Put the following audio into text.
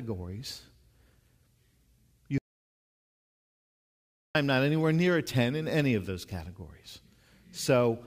categories, you I'm not anywhere near a 10 in any of those categories. So